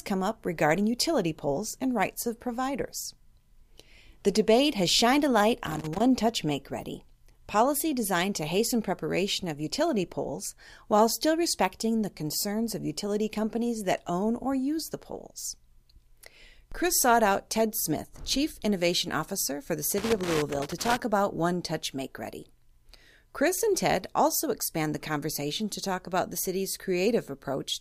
come up regarding utility poles and rights of providers. The debate has shined a light on One Touch Make Ready, policy designed to hasten preparation of utility poles while still respecting the concerns of utility companies that own or use the poles. Chris sought out Ted Smith, Chief Innovation Officer for the City of Louisville, to talk about One Touch Make Ready. Chris and Ted also expand the conversation to talk about the city's creative approach